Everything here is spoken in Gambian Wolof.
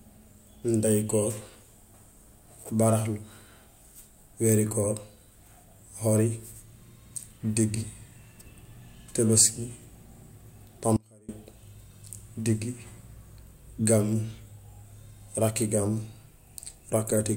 ndayi koor, baraxlu, weeri koor, hori, diggi, tëbëski, tamxarit, diggi, gàmmu, rakki gàmmu, rakkaati